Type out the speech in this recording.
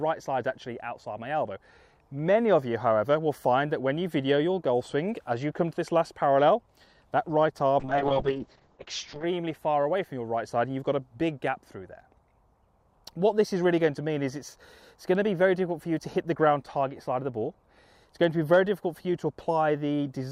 right side is actually outside my elbow. Many of you, however, will find that when you video your golf swing, as you come to this last parallel, that right arm may well be extremely far away from your right side and you've got a big gap through there. What this is really going to mean is it's, it's going to be very difficult for you to hit the ground target side of the ball. It's going to be very difficult for you to apply the